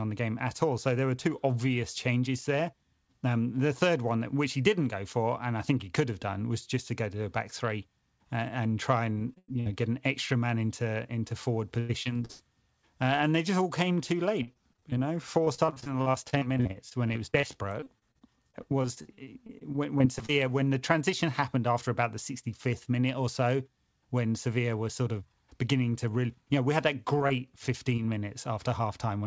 on the game at all. So there were two obvious changes there. Um, the third one, which he didn't go for, and I think he could have done, was just to go to a back three and, uh, and try and you know get an extra man into into forward positions. Uh, and they just all came too late. You know, four subs in the last ten minutes when it was desperate was when, when when the transition happened after about the 65th minute or so when Sevilla was sort of beginning to really, you know, we had that great 15 minutes after halftime